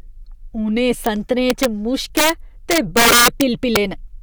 उ'नें संतरे च मुश्क ऐ ते बड़े पिलपिले न।